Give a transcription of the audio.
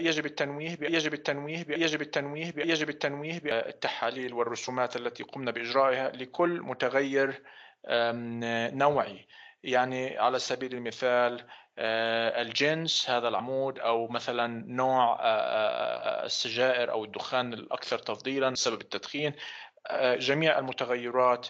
آه، التحاليل والرسومات التي قمنا بإجرائها لكل متغير نوعي يعني على سبيل المثال الجنس هذا العمود او مثلا نوع السجائر او الدخان الاكثر تفضيلا سبب التدخين جميع المتغيرات